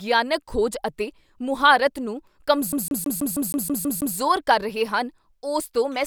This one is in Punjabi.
ਵਿਗਿਆਨਕ ਖੋਜ ਅਤੇ ਮੁਹਾਰਤ ਨੂੰ ਕਮਜ਼ੋਰ ਕਰ ਰਹੇ ਹਨ, ਉਸ ਤੋਂ ਮੈਂ ਸੱਚਮੁੱਚ ਬਹੁਤ ਪਰੇਸ਼ਾਨ ਹਾਂ।